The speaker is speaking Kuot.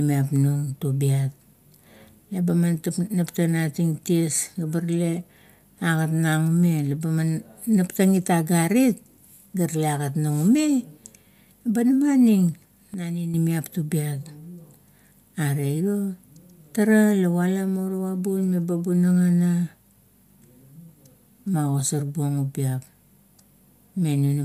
ninimap nung tubiat. Eba man nating ties ga ba rale agat nang ume, eba man naptang it agarit, ga rale agat nung ume, ba namaning na ninimiap tubiat. Are iro tara la vala morowa bun, meba bunang ana, magosar bung ubiap me munamap